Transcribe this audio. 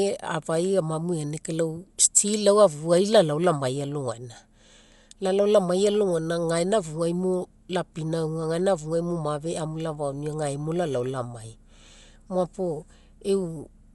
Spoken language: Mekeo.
lafai amu egai kai lau still lau afuai la lao la mai alogaina. La lao la mai alogaina gaina afuga mo la pinauga gaina afuga mafe amu lafaunia gae mo la lao la mai. Ga puo e'u,